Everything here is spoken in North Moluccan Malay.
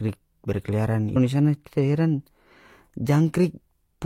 berkeliaran dong di sana tu ta heran jangkrik